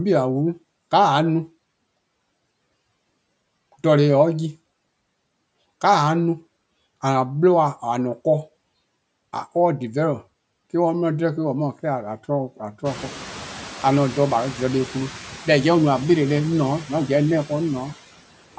:a wlu :ka :a 'ye-a no jeh-a :ne-a 'de yi. :ka :a 'ye-a no :a-a'a: 'bluhba: :a ne-a 'o ken or 'ye-a develop, on-: 'mor-: :mor :a :dhe-dih me-: :a za-'. A :ne 'o dha a zleh klu, deh an no-a 'beleh deh 'on :ne 'de 'weh, :mor :on pobo 'o net ken 'on :ne 'o 'weh,